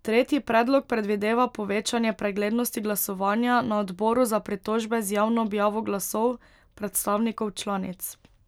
Tretji predlog predvideva povečanje preglednosti glasovanja na odboru za pritožbe z javno objavo glasov predstavnikov članic.